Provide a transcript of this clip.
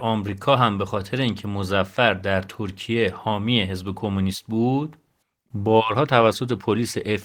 آمریکا هم به خاطر اینکه مزفر در ترکیه حامی حزب کمونیست بود بارها توسط پلیس